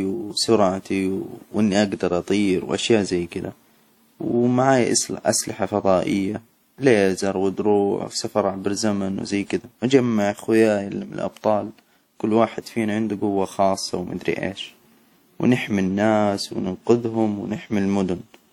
وسرعتي، وإني أجدر أطير، وأشياء زي كذا، ومعايا أس- أسلحة فضائية ليزر، ودروع، وسفر عبر زمن، وزي كده، نجمع أخوياي إللي من الأبطال، كل واحد فينا عنده جوة خاصة ومدري إيش، ونحمي الناس وننقذهم ونحمي المدن،